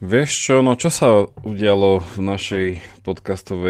Vieš čo, no čo sa udialo v našej podcastovej